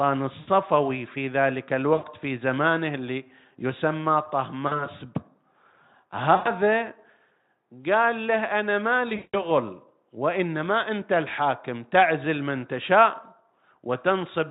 الصفوي في ذلك الوقت في زمانه اللي يسمى طهماسب هذا قال له انا مالي شغل وانما انت الحاكم تعزل من تشاء وتنصب